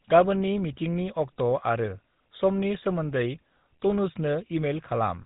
गाबोननि मिटिंनि अक्ट आरो समनि सोमोन्दै टनुजनो इमेइल खालाम।